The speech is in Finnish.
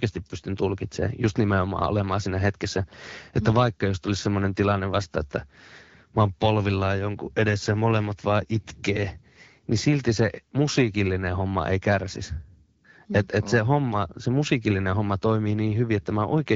oikeasti pystyn tulkitsemaan just nimenomaan olemaan siinä hetkessä. Että vaikka jos tulisi semmoinen tilanne vasta, että oon polvillaan jonkun edessä ja molemmat vaan itkee, niin silti se musiikillinen homma ei kärsisi. Et, et se homma, se musiikillinen homma toimii niin hyvin, että mä oikeasti